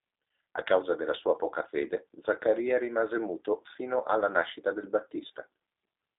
A causa della sua poca Fede, Zaccaria rimase muto fino alla nascita del Battista.